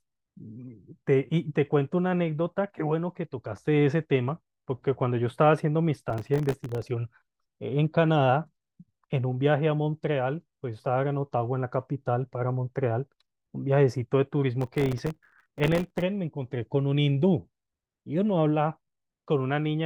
Mm, Te, y te cuento una anécdota, qué bueno que tocaste ese tema, porque cuando yo estaba haciendo mi estancia de investigación en Canadá, en un viaje a Montreal, pues yo estaba en Ottawa, en la capital, para Montreal, un viajecito de turismo que hice, en el tren me encontré con un hindú y uno habla con unas niñas